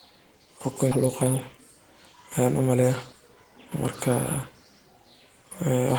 oo caafimaad darteed, qof walba waa inuu ka qayb qaataa nadiifinta